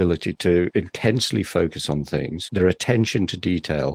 ability to intensely focus on things, their attention to detail,